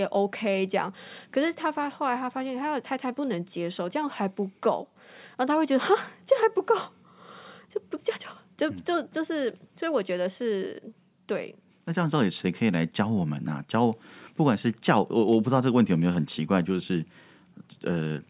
OK 这样。可是他发后来他发现他的太太不能接受，这样还不够，然后他会觉得哈，这样还不够，就不这样就就就就是，所以我觉得是对。那这样到底谁可以来教我们啊？教？不管是教我，我不知道这个问题有没有很奇怪，就是，呃，